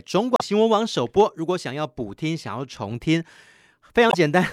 中广新闻网首播。如果想要补听，想要重听，非常简单。